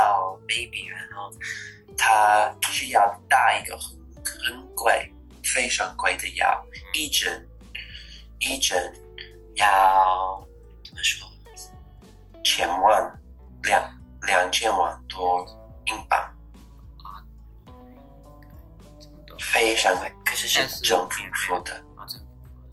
小 baby，然后他是要打一个很贵、非常贵的药，一针一针要怎么说，千万两两千万多英镑。非常贵，可是是政府付的，啊，的啊，